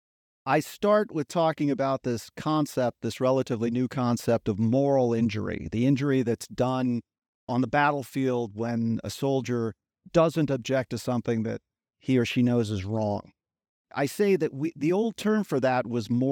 I start with talking about this concept, this relatively new concept of moral injury, the injury that's done on the battlefield when a soldier doesn't object to something that he or she knows is wrong. I say that we, the old term for that was moral